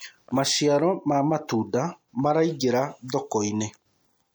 maciaro ma matunda maraingira thoko-inĩ